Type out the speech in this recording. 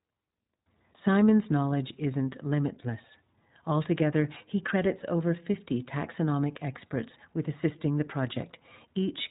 Simon's knowledge isn't limitless. Altogether, he credits over 50 taxonomic experts with assisting the project, each